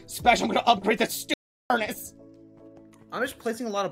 Special, I'm gonna upgrade that stupid furnace! I'm just placing a lot of